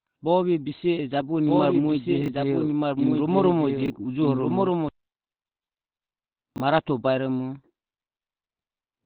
bovie bise e baeromo jabuhu nimarue jehe jehe baeromo eni romoromorojego ujohoromo maratue baeromo